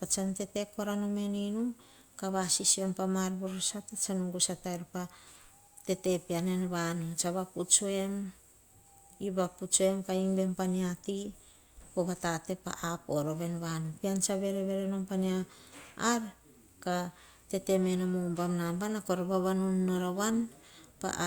tsa nugu sata teir pah tete pean. En vanu, tsa vaputs eim. Imbem pa mia ti pova tate pa aporo va en vanu. Pean tsa verevere pa miar ka tete me nom oh bam namba kor vavanun nor avoan pa